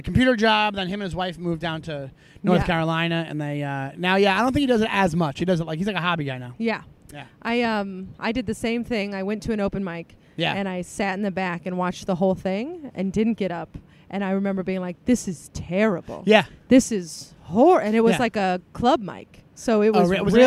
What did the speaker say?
computer job. Then him and his wife moved down to North yeah. Carolina, and they uh, now yeah. I don't think he does it as much. He does it like he's like a hobby guy now. Yeah. Yeah. I um I did the same thing. I went to an open mic. Yeah. And I sat in the back and watched the whole thing and didn't get up. And I remember being like, "This is terrible. Yeah. This is horror." And it was yeah. like a club mic. So it was, oh, was real